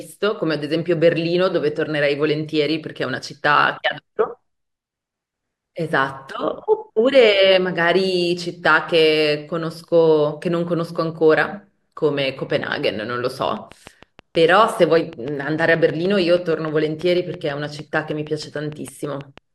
visto, come ad esempio Berlino, dove tornerei volentieri perché è una città che adoro. Esatto, oppure magari città che conosco, che non conosco ancora, come Copenaghen, non lo so. Però se vuoi mm, andare a Berlino io torno volentieri perché è una città che mi piace tantissimo.